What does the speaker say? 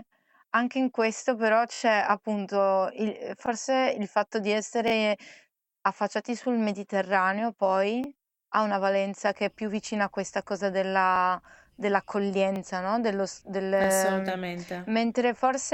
anche in questo però c'è cioè, appunto il, forse il fatto di essere affacciati sul Mediterraneo poi ha una valenza che è più vicina a questa cosa della dell'accoglienza, no? Dello, del, Assolutamente. Ehm, mentre forse